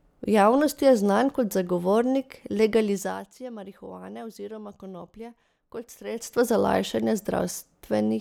V javnosti je znan kot zagovornik legalizacije marihuane oziroma konoplje kot sredstva za lajšanje zdravstvenih